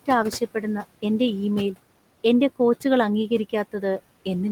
ആവശ്യപ്പെടുന്ന എന്‍റെ ഇമെയിൽ എന്‍റെ കോച്ചുകൾ അംഗീകരിക്കാത്തത് എന്നെ